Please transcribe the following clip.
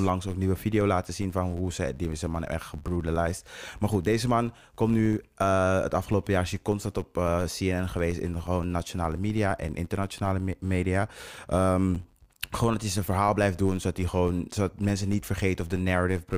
onlangs ook nieuwe video laten zien van hoe ze zijn man echt gebroedelijst. Maar goed, deze man komt nu het afgelopen jaar is hij constant op CNN geweest in gewoon nationale media en internationale media. Um, gewoon dat hij zijn verhaal blijft doen, zodat, hij gewoon, zodat mensen niet vergeten of de narrative